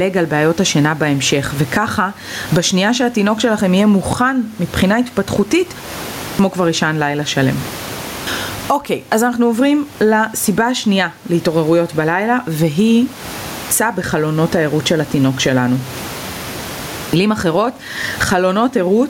על בעיות השינה בהמשך. וככה, בשנייה שהתינוק שלכם יהיה מוכן מבחינה התפתחותית, הוא בעצמו כבר יישן לילה שלם. אוקיי, אז אנחנו עוברים לסיבה השנייה להתעוררויות בלילה, והיא נעוצה בחלונות הערות של התינוק שלנו. במילים אחרות, חלונות ערות